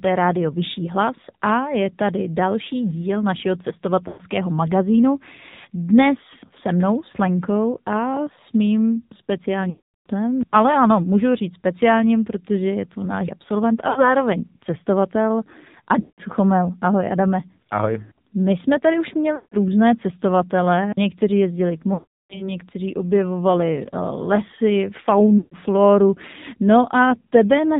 rádio Vyšší hlas a je tady další díl našeho cestovatelského magazínu. Dnes se mnou, s Lenkou a s mým speciálním hostem, ale ano, můžu říct speciálním, protože je to náš absolvent a zároveň cestovatel Adam Suchomel. Ahoj Adame. Ahoj. My jsme tady už měli různé cestovatele. Někteří jezdili k někteří objevovali eh, lesy, faunu, floru. No a tebe na